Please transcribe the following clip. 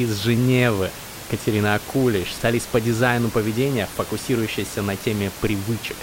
Женевы. Катерина Акулиш, специалист по дизайну поведения, фокусирующаяся на теме привычек,